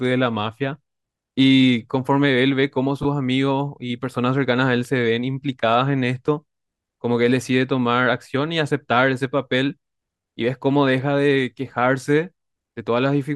de la mafia. Y conforme él ve cómo sus amigos y personas cercanas a él se ven implicadas en esto, como que él decide tomar acción y aceptar ese papel y ves cómo deja de quejarse de todas las